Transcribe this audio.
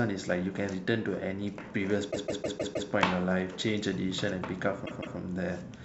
one is like you can return to any period point of your life change a decision and pick up from there